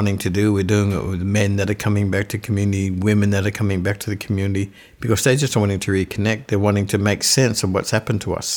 to do. We're doing it with men that are coming back to community, women that are coming back to the community, because they're just wanting to reconnect. They're wanting to make sense of what's happened to us.